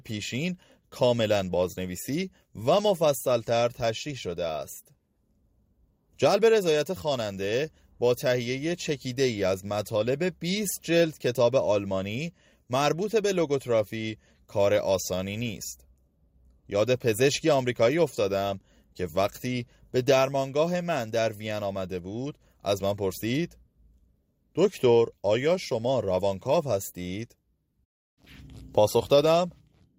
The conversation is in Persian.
پیشین کاملا بازنویسی و مفصلتر تشریح شده است جلب رضایت خواننده با تهیه چکیده ای از مطالب 20 جلد کتاب آلمانی مربوط به لوگوترافی کار آسانی نیست. یاد پزشکی آمریکایی افتادم که وقتی به درمانگاه من در وین آمده بود از من پرسید دکتر آیا شما روانکاو هستید؟ پاسخ دادم